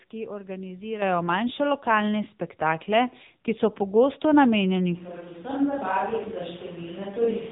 organizirajo manjše lokalne spektakle, ki so pogosto namenjeni predvsem zabavi za številne turiste.